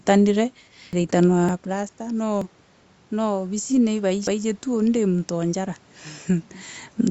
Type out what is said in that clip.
nibaanditanire. Ndirastanwa plasta, no no obisine ibaije baije tu oni ndi muntu o njara muntu